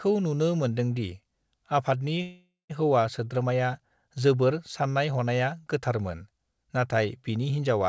नुनो मोन्दोंदि आफादनिहौवा सोद्रोमाया जोबोर साननाय हनाया गोथारमोन नाथाय बिनि हिन्जावा